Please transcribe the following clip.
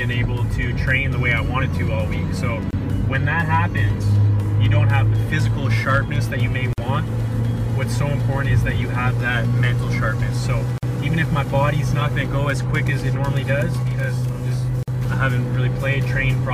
been able to train the way I wanted to all week. So when that happens, physical sharpness that you may want, what's so important is that you have that mental sharpness. So even if my body's not going to go as quick as it normally does because I'm just I haven't really played trained